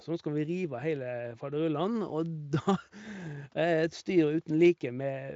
Så nå skal vi rive heile faderullan, og det er et styr uten like med